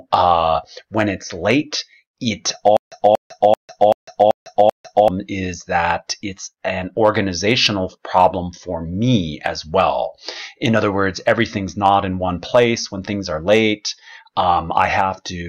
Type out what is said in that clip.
uh, when it's late, it is that it's an organizational problem for me as well. In other words, everything's not in one place when things are late. Um, I have to